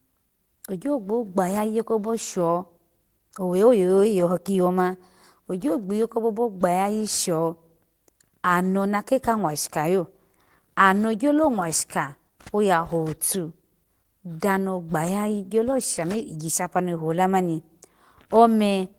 ogya gba gbayayi iyoko bobo sho owe oye oyo kiyoma ogya gbeyo kobobo gboyayi sho ano, kere ka nwashika lo ano gyolo nwashika oyahotu, dano gba yayi gyolo sha ni gishapa no yihola mani ome